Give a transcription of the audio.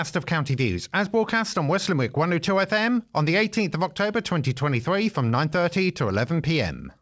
of County Views, as broadcast on West Limerick 102 FM on the 18th of October 2023 from 9.30 to 11pm.